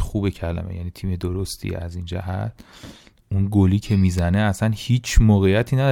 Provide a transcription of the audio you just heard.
خوب کلمه یعنی تیم درستی از این جهت اون گلی که میزنه اصلا هیچ موقعیتی نداره